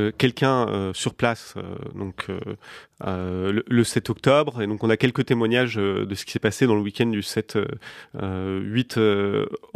quelqu'un sur place, donc le, 7 octobre, et donc on a quelques témoignages de ce qui s'est passé dans le week-end du 7 8